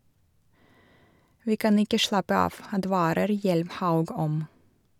Vi kan ikke slappe av , advarer Hjelmhaug om.